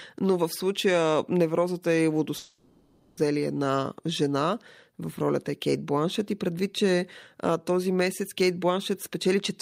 Но в случая неврозата и лудостта обзели една жена, в ролята е Кейт Бланшет и предвид, че а, този месец Кейт Бланшет спечели